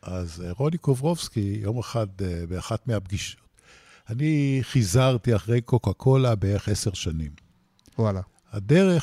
אז אה, רוני קוברובסקי, יום אחד, אה, באחת מהפגישות, אני חיזרתי אחרי קוקה קולה בערך עשר שנים. וואלה. הדרך